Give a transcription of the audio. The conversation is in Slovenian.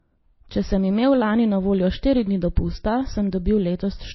Če sem imel lani na voljo štiri dni dopusta, sem dobil letos